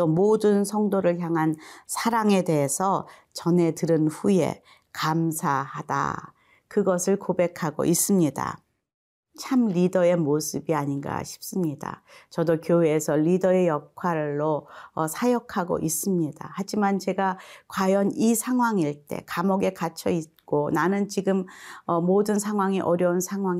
또 모든 성도를 향한 사랑에 대해서 전해 들은 후에 감사하다. 그것을 고백하고 있습니다. 참 리더의 모습이 아닌가 싶습니다. 저도 교회에서 리더의 역할로 어, 사역하고 있습니다. 하지만 제가 과연 이 상황일 때 감옥에 갇혀 있고 나는 지금 어, 모든 상황이 어려운 상황에